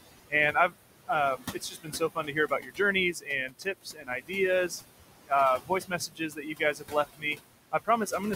and I've um, it's just been so fun to hear about your journeys and tips and ideas uh, voice messages that you guys have left me. I promise I'm going to